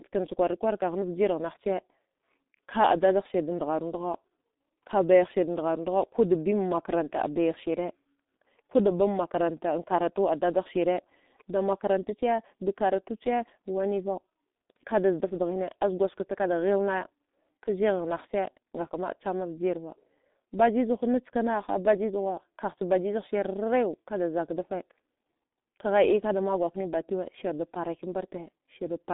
nckena ca kwacire kwara na vjiye naha ci ka dada siu da ndharu ndagha ka baya siri da ndharun dagha, be makaranta baya sire, ku da bma karatu makaranta adada nhe sire da makaranta ci da karantaci waniva ka da zdite mme za gwazkafte ka hlinay ka zhe nahaci aka ma cama vjiye va bajiji ghu nickena, bijijihu, ka bajiji siyece rima ka kzdiva ghaya ɗiye ka da magwunaniya siri da paraki mbiyeta svu da